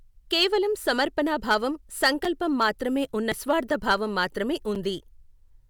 కేవలం సమర్పణా భావం, సంకల్పం మాత్రమే ఉన్న నిస్వార్థభావం మాత్రమే ఉంది.